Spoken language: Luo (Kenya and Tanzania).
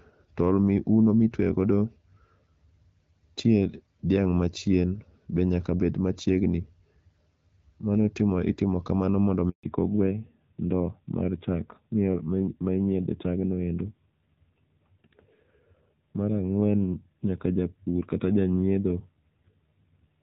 tol mi, uno ma itweyo godo tie dhiang' machien bende nyaka bed machiegni. Mano itimo itimo kamano mondo kik ogwe ndowo mar chak minyiedhe chagni endo. Mar ang'wen nyaka japur kata janyiedho